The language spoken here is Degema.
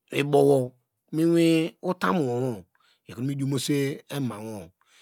mibomwo miwi utany wowo, kromidiomo se emawo